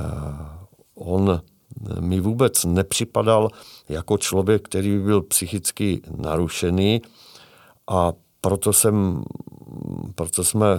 on mi vůbec nepřipadal jako člověk, který by byl psychicky narušený a proto jsem proto jsme